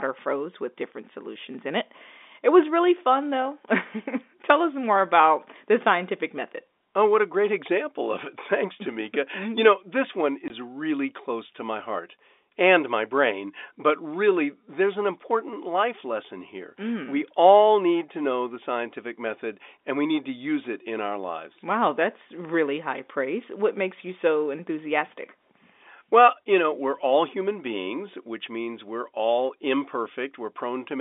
froze with different solutions in it. It was really fun, though. Tell us more about the scientific method. Oh, what a great example of it. Thanks, Tamika. you know, this one is really close to my heart and my brain, but really, there's an important life lesson here. Mm. We all need to know the scientific method and we need to use it in our lives. Wow, that's really high praise. What makes you so enthusiastic? Well, you know, we're all human beings, which means we're all imperfect. We're prone to